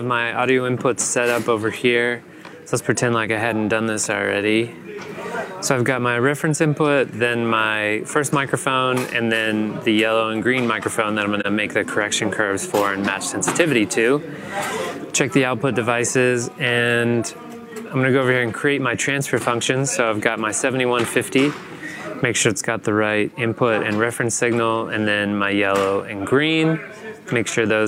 my audio inputs set up over here. So let's pretend like I hadn't done this already. So I've got my reference input, then my first microphone, and then the yellow and green microphone that I'm gonna make the correction curves for and match sensitivity to. Check the output devices, and I'm gonna go over here and create my transfer function. So I've got my 7150, make sure it's got the right input and reference signal, and then my yellow and green, make sure those